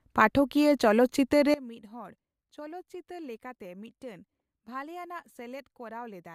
ᱯᱟᱴᱚᱠᱤᱭᱟ ᱪᱚᱞᱚᱛ ᱪᱤᱛᱟᱹᱨ ᱨᱮ ᱢᱤᱫᱦᱚᱲ ᱪᱚᱞᱚᱛ ᱪᱤᱛᱟᱹᱨ ᱞᱮᱠᱟᱛᱮ ᱢᱤᱫᱴᱟᱝ ᱵᱷᱟᱞᱮᱭᱟᱱᱟᱜ ᱥᱮᱞᱮᱫ ᱠᱚᱨᱟᱣ ᱞᱮᱫᱟᱭ